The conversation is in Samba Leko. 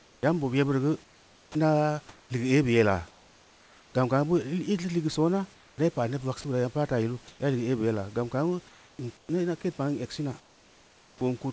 Yan bob yebbu reu geu inaaa ligeu aibe yala, gam kaa beu ireu ligeu soma dai pa’a neb vagseu bira yai paa taa yilu, da ire ligeu aibe yda gam kaam geu nee ma keen pa’n geu n eg sina, ko n kud